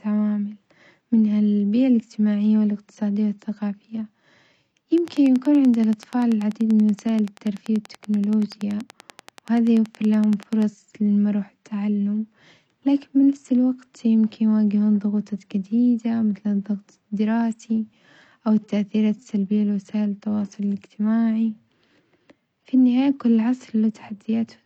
عوامل، منها البيئة الإجتماعية والإقتصادية والثقافية، يمكن يكون عند الأطفال العديد من وسائل الترفيه والتكنولوجيا وهذه كلها من فرص المرح والتعلم، لكن بنفس الوقت يمكن يواجهون ضغوطات جديدة مثل الضغط الدراسي أو التأثيرات السلبية لوسائل التواصل الإجتماعي، في النهاية كل عصر له تحدياته